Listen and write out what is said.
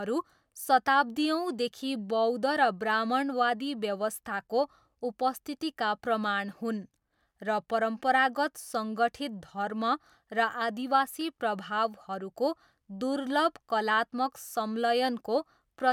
शताब्दीयौँदेखि बौद्ध र ब्राह्मणवादी व्यवस्थाको उपस्थितिका प्रमाण हुन्, र परम्परागत सङ्गठित धर्म र आदिवासी प्रभावहरूको दुर्लभ कलात्मक संलयनको